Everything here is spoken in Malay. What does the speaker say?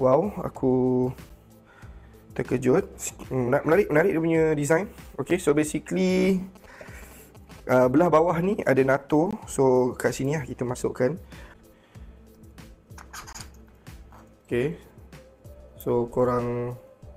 Wow aku Terkejut hmm, Menarik menarik dia punya design Okay so basically uh, Belah bawah ni ada NATO So kat sini lah kita masukkan Okay So korang